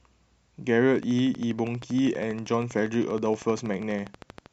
Gerard Ee Eng Boh Kee and John Frederick Adolphus McNair